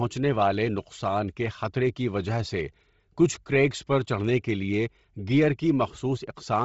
پہنچنے والے نقصان کے خطرے کی وجہ سے کچھ کریگس پر چڑھنے کے لیے گیئر کی مخصوص اقسام